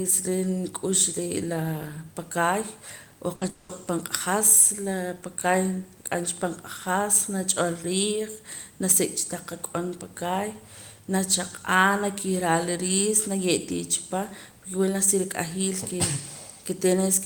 es re' nik'ux laa pakaay n'oo qach'oq pan q'ajas la pakaay nqak'amcha pan q'ajas nach'ol riij na sik'cha taq ak'on pakaay nachaq'aa nakihraa' la riis naye'tii cha pah wila naj sirik'ajiil ke ke tenes ke